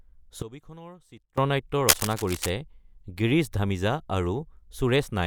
ছবিখনৰ চিত্ৰনাট্য ৰচনা কৰিছে গিৰীশ ধামিজা আৰু সুৰেশ